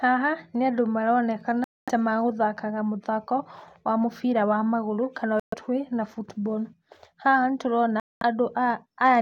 Haha, nĩ andũ maronekana tamegũthakaga mũthako wa mũbira wa magũrũ, kana tũĩ na football Haha nĩtũrona aya